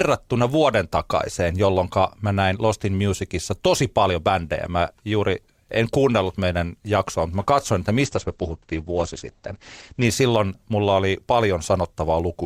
verrattuna vuoden takaiseen, jolloin mä näin Lostin Musicissa tosi paljon bändejä. Mä juuri en kuunnellut meidän jaksoa, mutta mä katsoin, että mistä me puhuttiin vuosi sitten. Niin silloin mulla oli paljon sanottavaa